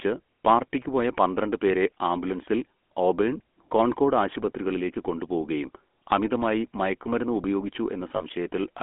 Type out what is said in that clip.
പാർട്ടിക്ക് പോയ പന്ത്രണ്ട് പേരെ ആംബുലൻസിൽ ഓബേൺ, കോൺകോർഡ് ആശുപത്രികളിലേക്ക് കൊണ്ടുപോവുകയും അമിതമായി മയക്കുമരുന്ന് ഉപയോഗിച്ചു എന്ന സംശയത്തിൽ